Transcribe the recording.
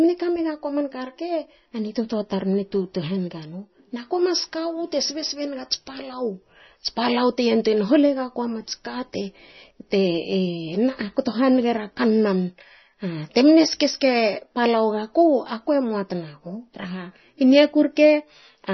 mne ka megaku aman ka rke, a nitotoa tar mne tubtu hange nu. Na ku mas kawu te sbe sbeng ats palou, ats palau te yantuein holegaku a mats ka te e kto hanigera kannan. Te mne ske ske palau gaku. akue mua tna gu traha i niaku rke a